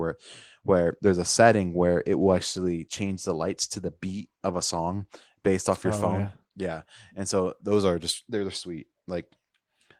where where there's a setting where it will actually change the lights to the beat of a song based off your oh, phone. Yeah. yeah. and so those are just they're, they're sweet. Like